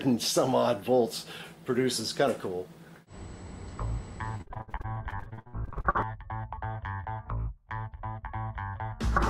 and some odd volts produces. Kind of cool.